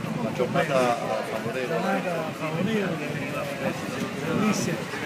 una giornata favorevole